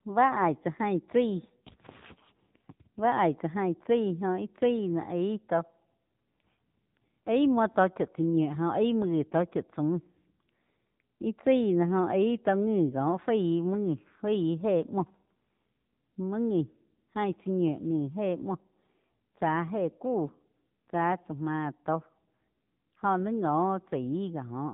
Bá aíh chá jain chái, ba aíh cha jain chai jó íh chái no aig tó, aig muo tó cha chá ñiu jó aih muo tó chá tsá múh. Ih chái no jó aíh ngi kóh faí muo ngi faí éh múo, muoh ngi jain chá ñiu jéh múo tzá éh kuh, chá tsáh máh tó joh nih ngo chaí kóh